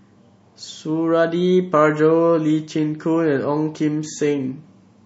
Suradi Parjo Lee Chin Koon and Ong Kim Seng